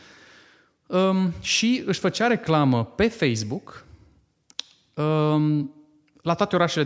um, și își făcea reclamă pe Facebook um, la toate orașele